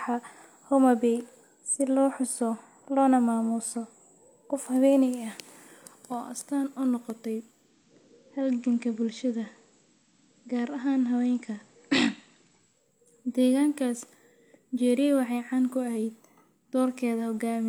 homabay si lo xuso lona mamuso qof haweney ah oo astan u noqote halganka bulshaada gar ahan hawenka degankas njeri waxee can ku eheed dorkeedha hogamiyeed